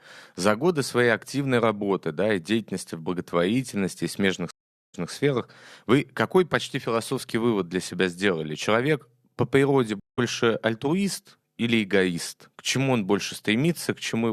За годы своей активной работы да, и деятельности в благотворительности и смежных сферах вы какой почти философский вывод для себя сделали? Человек по природе больше альтруист или эгоист? К чему он больше стремится, к чему